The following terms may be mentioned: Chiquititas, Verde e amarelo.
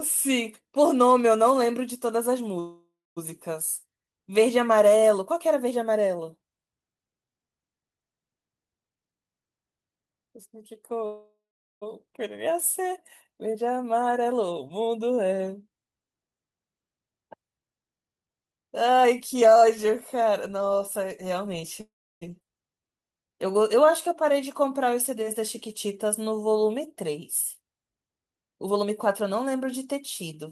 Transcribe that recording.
sim, por nome, eu não lembro de todas as músicas. Verde e amarelo. Qual que era verde e amarelo? Ficou, poderia ser. Verde e amarelo, o mundo é. Ai, que ódio, cara. Nossa, realmente. Eu, go- eu acho que eu parei de comprar os CDs das Chiquititas no volume 3. O volume 4 eu não lembro de ter tido.